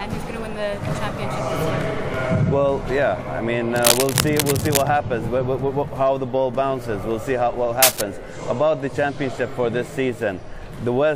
And he's going to win the championship Well, yeah. I mean, uh, we'll see. We'll see what happens. how the ball bounces. We'll see how what happens. About the championship for this season, the West